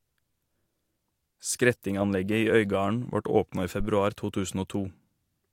Skretting-anlegget i Øygarden vart åpna i februar 2002.